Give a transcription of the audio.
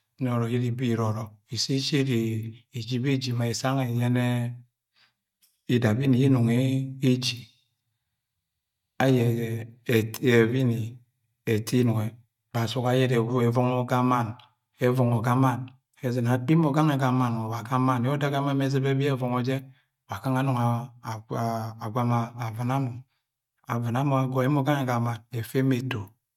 Nọrọ iri ibo irọrọ isse eshi ere eji beji ma ẹsẹ gangẹ ẹyẹnẹ idabini yẹ ẹnong eji Ayẹ ọvini, ẹtit nwẹ. Kpasuk ayẹ ẹrẹ ẹvọngọ ga manb. Ẹvọngọ ga ma ezɉnẹ, akpi mọ gangẹ ga mann nwẹ, wa ga mann yẹ ọdak ema mọ ẹzɉba ẹbi yẹ ẹvọngo jẹ. Wa gangẹ, anọng agwama avɉna mọ. Avɉna mọ, agọi mọ gangẹ ga mann ẹfa emẹ eti